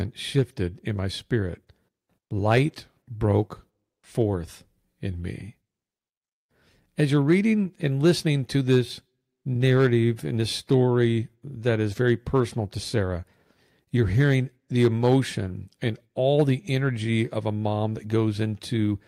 shifted in my spirit. Light broke forth in me. As you're reading and listening to this narrative and this story that is very personal to Sarah, you're hearing the emotion and all the energy of a mom that goes into